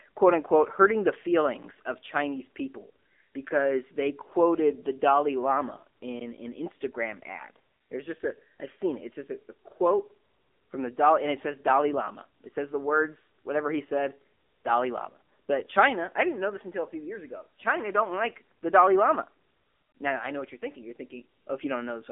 quote unquote hurting the feelings of Chinese people because they quoted the Dalai Lama in an Instagram ad. There's just a, I've seen it. It's just a, a quote from the Dalai, and it says Dalai Lama. It says the words, whatever he said, Dalai Lama. But China, I didn't know this until a few years ago. China don't like the Dalai Lama. Now, I know what you're thinking. You're thinking, oh, if you don't know this